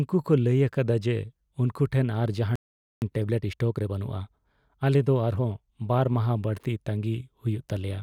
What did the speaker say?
ᱩᱱᱠᱩ ᱠᱚ ᱞᱟᱹᱭ ᱟᱠᱟᱫᱟ ᱡᱮ ᱩᱱᱠᱩ ᱴᱷᱮᱱ ᱟᱨ ᱡᱟᱦᱟᱱ ᱴᱮᱵᱞᱮᱴ ᱥᱴᱚᱠ ᱨᱮ ᱵᱟᱹᱱᱩᱜᱼᱟ ᱾ ᱟᱞᱮ ᱫᱚ ᱟᱨᱦᱚᱸ ᱒ ᱢᱟᱦᱟ ᱵᱟᱹᱲᱛᱤ ᱛᱟᱺᱜᱤᱭ ᱦᱩᱭᱩᱜ ᱛᱟᱞᱮᱭᱟ ᱾